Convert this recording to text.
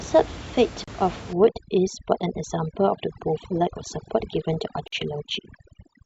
sad fate of WoT is but an example of the woeful lack of support given to archaeology